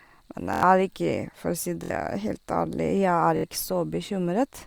Men jeg er ikke for å si det helt ærlig, jeg er ikke så bekymret.